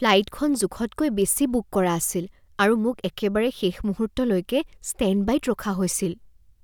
ফ্লাইটখন জোখতকৈ বেছি বুক কৰা আছিল আৰু মোক একেবাৰে শেষ মুহূৰ্তলৈকে ষ্টেণ্ডবাইত ৰখা হৈছিল